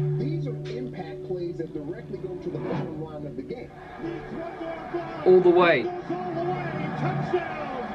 that directly go to the bottom line of the game. All the way.